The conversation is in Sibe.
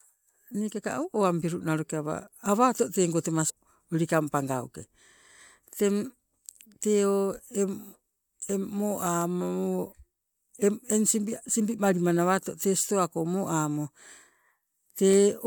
owambilu naloke awa awaato teengo temasko ulikang pangauke. Teng tee o eng, eng moamo eng simbi malimanawato stowaa ko moamo tee